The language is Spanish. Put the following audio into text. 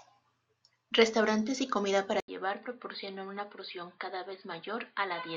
Restaurantes y comida para llevar, proporcionan una porción cada vez mayor a la